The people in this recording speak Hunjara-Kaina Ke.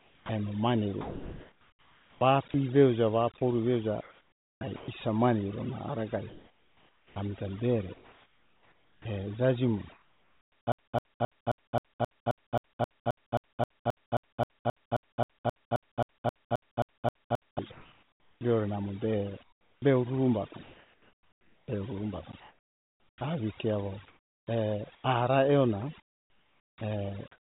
ae mane rona wa fewe uja wa powe uja ae isa mane rona arangae amitami dei re e jajimo vetuza veru namo de be ururum bato be ururum bato avi ke awo araeona